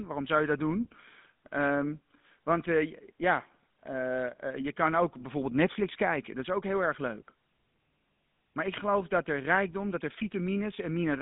waarom zou je dat doen? Ehm, want eh, ja, je kan ook bijvoorbeeld Netflix kijken. Dat is ook heel erg leuk. Maar ik geloof dat er rijkdom, dat er vitamines en